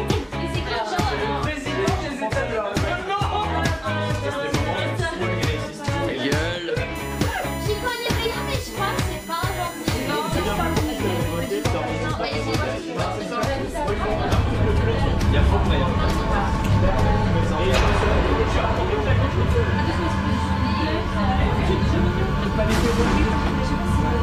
Wow.